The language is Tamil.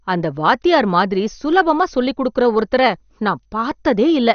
அந்த வாத்தியார் மாதிரி சுலபமா சொல்லிக் கொடுக்கிற ஒருத்தரை நான் பார்த்ததே இல்லை